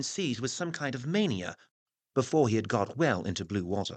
seized with some kind of mania before he had got well into blue water.